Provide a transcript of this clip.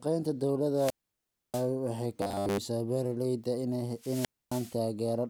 shaqaynta dawladda caawisaa beeralayda taageero